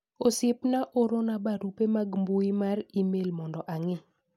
osiepna orona barupe mag mbui mar email mondo ang'i